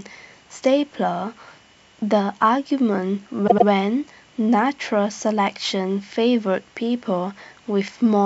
staples the argument went natural selection favoured people with more